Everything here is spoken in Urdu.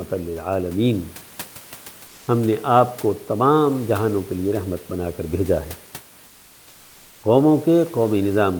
للعالمین ہم نے آپ کو تمام جہانوں کے لیے رحمت بنا کر بھیجا ہے قوموں کے قومی نظام